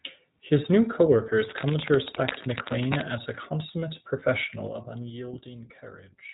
His new coworkers come to respect McClain as a consummate professional of unyielding courage.